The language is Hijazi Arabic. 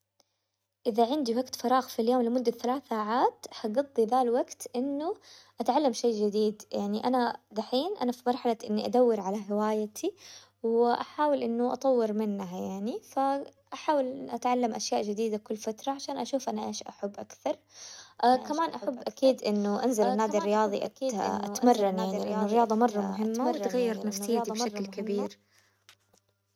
إذا عندي وقت فراغ في اليوم لمدة ثلاث ساعات حقضي ذا الوقت إنه أتعلم شي جديد، يعني أنا دحين أنا في مرحلة إني أدور على هواياتي وأحاول إنه أطور منها يعني، ف- أحاول إنه أتعلم أشياء جديدة كل فترة عشان أشوف أنا إيش أحب أكثر، كمان أحب أكيد إنه أنزل النادي الرياظي أتمرن يعني، لأنه الرياظة مرة مهمة وتغير نفسيتي بشكل كبير.